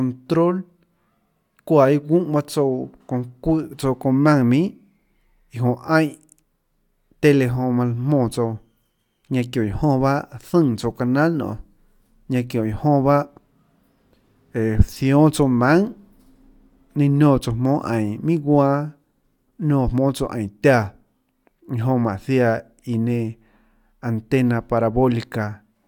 control çuáã iâ gúnhã paâ tsouã çounã çuùhã tsouã çounã maùnã minhà iã jonã aínhã tele jonã manã jmóã tsouã ñanã çióhå iã jonã pahâ zønè tsouã canal nionê ñanã çióhå iã jonã pahâ ee zióhâ tsouã maønhà ninâ niónã tsouã jmónâ aínå minhà guanâ niónã jmóâ tsouã aínå tiáã iã jonã mánå ziaã iã nenã antena parabólica